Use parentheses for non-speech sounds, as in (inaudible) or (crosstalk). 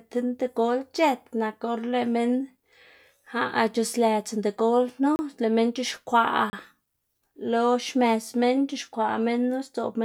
ti ndeꞌgol c̲h̲ët nak or lëꞌ minn (hesitation) c̲h̲uslëdz ndeꞌgol knu, lëꞌ minn c̲h̲ixkwaꞌ lo xmes minn, c̲h̲ixkwaꞌ minnu sdzoꞌb